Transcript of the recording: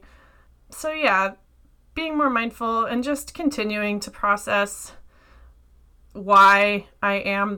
So, yeah, being more mindful and just continuing to process why I am